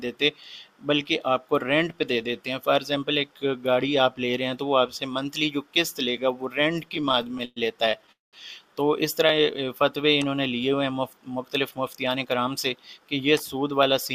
देते बल्कि आपको रेंट पे दे देते हैं फॉर एग्ज़ाम्पल एक गाड़ी आप ले रहे हैं तो वो आपसे मंथली जो किस्त लेगा वो रेंट की माद में लेता है तो इस तरह फतवे इन्होंने लिए हुए हैं मुख्तलिफ मुफ्तियान कराम से कि ये सूद वाला सीन